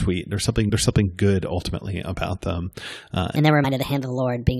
sweet. There's something, there's something good ultimately about them. Uh, and then we're reminded the hand of the Lord being